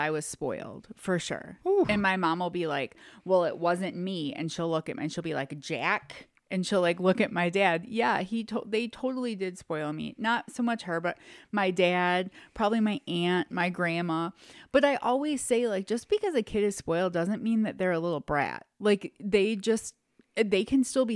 I was spoiled for sure. Whew. And my mom will be like, "Well, it wasn't me," and she'll look at me and she'll be like, "Jack." and she'll like look at my dad. Yeah, he to- they totally did spoil me. Not so much her, but my dad, probably my aunt, my grandma. But I always say like just because a kid is spoiled doesn't mean that they're a little brat. Like they just they can still be